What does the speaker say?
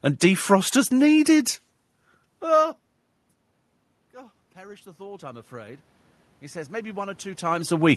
and defrosters needed. Oh. Oh, perish the thought, I'm afraid. He says, maybe one or two times a week.